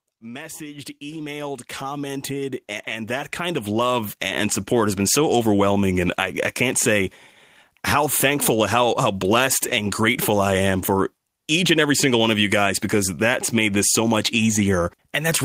messaged, emailed, commented, and that kind of love and support has been so overwhelming. And I, I can't say how thankful, how, how blessed and grateful I am for each and every single one of you guys because that's made this so much easier and that's